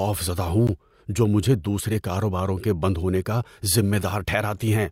خوفزدہ ہوں جو مجھے دوسرے کاروباروں کے بند ہونے کا ذمہ دار ٹھہراتی ہیں۔